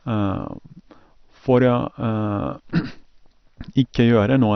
For ikke gjøre noe